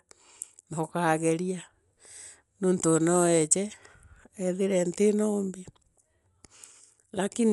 na ukageria nuntu noa aiye aithire nti nombi lakini